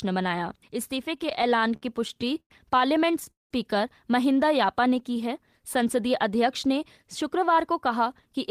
मनाया इस्तीफे के ऐलान की पुष्टि पार्लियामेंट स्पीकर महिंदा यापा ने की है संसदीय अध्यक्ष ने शुक्रवार को कहा कि